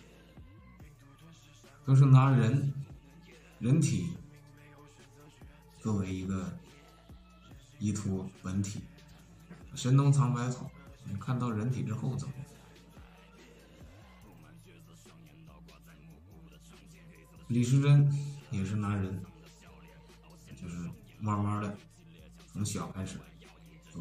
都是拿人、人体作为一个依托本体。神农尝百草，你看到人体之后怎么？李时珍也是拿人，就是慢慢的。从小开始做